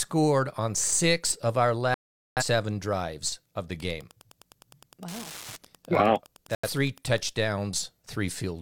scored on six of our last seven drives of the game. Wow. Uh, wow. That's three touchdowns, three field